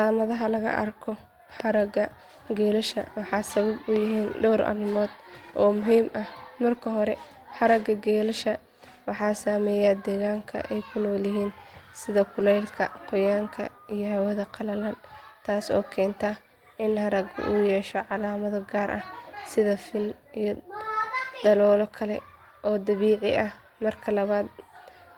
Calaamadaha laga arko haragga geelasha waxay sabab u yihiin dhowr arrimood oo muhiim ah marka hore haragga geelasha waxaa saameeya deegaanka ay ku nool yihiin sida kuleylka qoyaanka iyo hawada qalalan taas oo keenta in haragga uu yeesho calaamado gaar ah sida fin iyo daloolo kale oo dabiici ah marka labaad